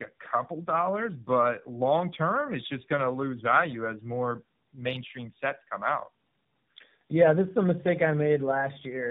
a couple dollars, but long term, it's just going to lose value as more mainstream sets come out. Yeah, this is a mistake I made last year,